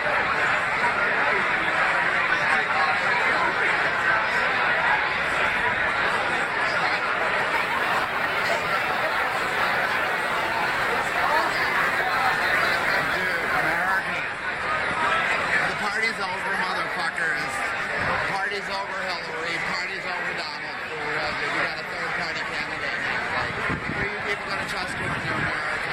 party's over, motherfuckers. Party's over Hillary. Party's over Donald. We got a third party candidate. Like, who are you people going to trust with in America?